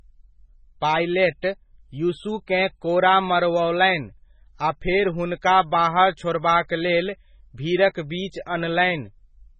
Pilot यीशुकेँ कोड़ा मरवौलनि आ फेर हुनका बाहर छोड़बाक लेल भीड़क बीच अनलनि।